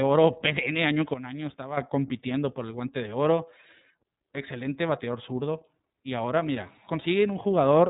oro perenne año con año, estaba compitiendo por el guante de oro. Excelente bateador zurdo. Y ahora, mira, consiguen un jugador